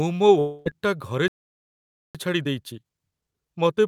ମୋ' ୱାଲେଟଟା ଘରେ ଛାଡ଼ି ଦେଇଚି । ମତେ